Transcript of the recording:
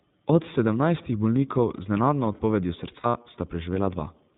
Od sedemnajstih bolnikov z nenadno odpovedjo srca sta preživela dva.